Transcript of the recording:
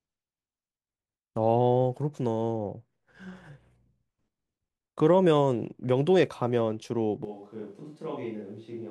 아, 그렇구나. 그러면 명동에 가면 주로 뭐 그 푸드트럭에 있는 음식 그냥